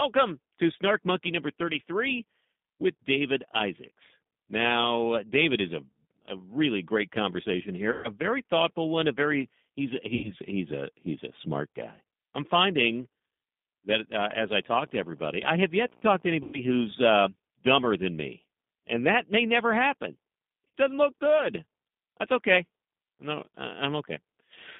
Welcome to Snark Monkey number 33 with David Isaacs. Now, David is a, a really great conversation here, very thoughtful one, a very he's he's he's a he's a smart guy. I'm finding that uh, as I talk to everybody, I have yet to talk to anybody who's uh, dumber than me, and that may never happen. doesn't look good. That's okay. No, uh, I'm okay.